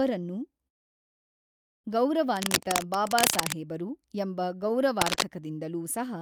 ಅವರನ್ನು ಗೌರವಾನ್ವಿತ ಬಾಬಾಸಾಹೇಬರು ಎಂಬ ಗೌರವಾರ್ಥಕದಿಂದಲೂ ಸಹ